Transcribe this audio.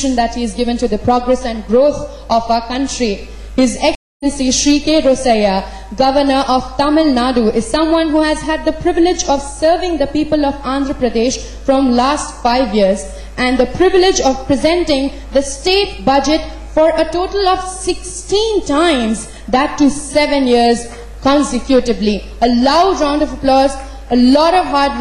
that he has given to the progress and growth of our country. His Excellency Sri K. Rosaiah, Governor of Tamil Nadu, is someone who has had the privilege of serving the people of Andhra Pradesh from last five years and the privilege of presenting the state budget for a total of 16 times, that to seven years consecutively. A loud round of applause, a lot of hard